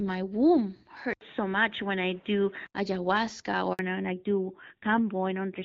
my womb hurts so much when i do ayahuasca or when i do kambo and